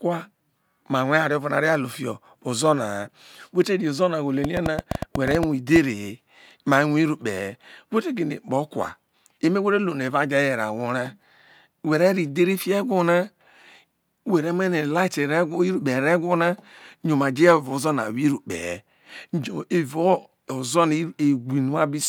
ekwa ma rue oware ovo na area lu fio ozo naha wete ri ozo na ghelie nine na were rue idhere he ma rue iru kpe he we te gine kpo okwa eme wo re lu nọ eva je were ahwo re we re ro idhere ti ho egwo na were rue no elite irukpe re egwo na yo ma jo evao ozo na wo irukpe he ojo evao ozo ewiri no ma bi